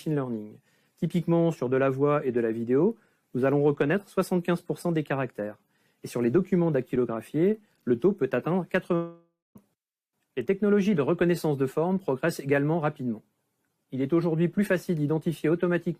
learning. Typiquement, sur de la voix et de la vidéo, nous allons reconnaître 75% des caractères. Et sur les documents dactylographiés, le taux peut atteindre 85%. Les technologies de reconnaissance de forme progressent également rapidement. Il est aujourd'hui plus facile d'identifier automatiquement